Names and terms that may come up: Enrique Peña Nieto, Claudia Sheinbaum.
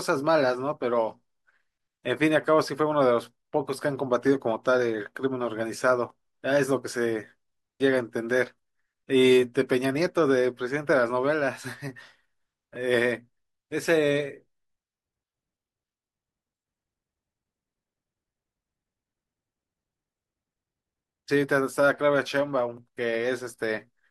cosas malas, ¿no? Pero En fin y al cabo, sí fue uno de los pocos que han combatido como tal el crimen organizado. Ya es lo que se llega a entender. Y de Peña Nieto, de presidente de las novelas, eh, ese, sí, te- está Claudia Sheinbaum, que es este,